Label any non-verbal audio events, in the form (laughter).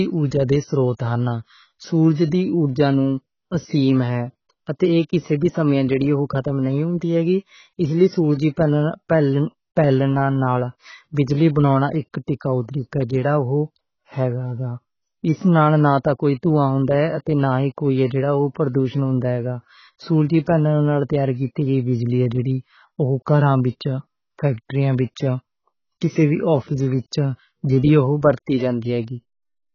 انرجی دے سروتھ نال۔ سورج دی انرجی نوں اسیماں ہے اتے کسے وی سمیں جیڑی اوہ ختم نہیں ہوندی ہے اس لئی سورجی پینل (hesitation) پہلا نال بجلی بنانا اک ٹکاؤ طریقہ ہے جیڑا اوہ ہے گا۔ اس نال ناہ کوئی دھواں ہوندا ہے اتے ناہی کوئی پردوشن ہوندا ہے گا۔ سورجی پینل نال بنائی گئی بجلی کاراں وچ، فیکٹریاں وچ، کسے دے آفس وچ ورتی جاندی ہے۔